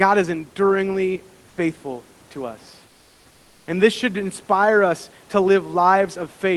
God is enduringly faithful to us. And this should inspire us to live lives of faith